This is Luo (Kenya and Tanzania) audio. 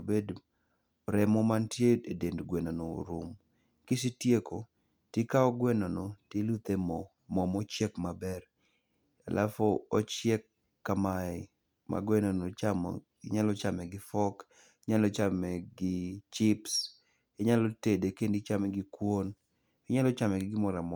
obed, remo ma nitie e dend gweno no orum. Kisetieko, tikao gweno no tiluthe mo, mo mochiek maber. Alafu ochiek kamae ma gweno no ichamo. Inyalo chame gi fork. Inyalo chame gi chips. Inyalo tede kendo ichame gi kuon. Inyalo chame gi gimoro